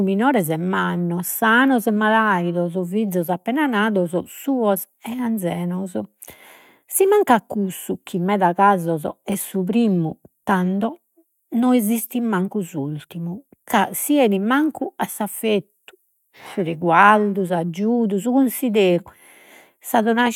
minores e mannos, sanos e malaidos, fizos appena nados, suos e anzenos. Si mancat cussu chi in meda casos est su primmu no esistit mancu s'ultimu, ca si enit mancu a s'affettu, riguardu, s'aggiudu, su cunsideru, sa